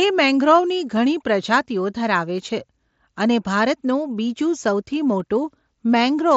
મેંગ્રોવની ઘણી પ્રજાતિઓ ધરાવે છે અને ભારતનું બીજું સૌથી મોટું મેંગ્રોવ